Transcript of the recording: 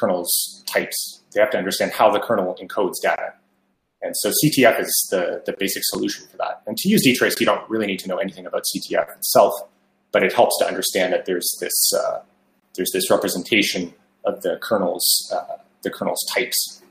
kernel's types. They have to understand how the kernel encodes data. And so CTF is the, the basic solution for that. And to use dtrace, you don't really need to know anything about CTF itself, but it helps to understand that there's this, uh, there's this representation of the kernel's, uh, the kernel's types